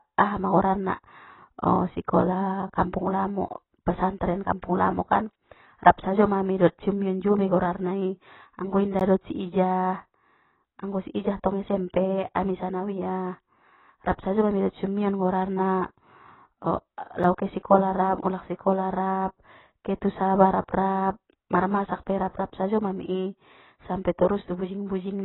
aha ma gorarna, o sikola kampung lamo pesantren kampung lamo kan rap sajo ma mi dot si ummi on juo mei gorarna i anggo inda dot si ijah, anggo si ijah ntong SMP ami tsanawiyah rap sajo mami dot si ummi on gorarna lau ke sikola rap mulak sikola rap ke tu saba raprap marmasak pe raprap sajo mami i sampe torus tu bujing-bujing